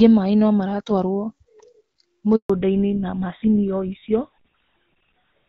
maaĩ no maratwarwo mĩgũnda-inĩ na macini o icio.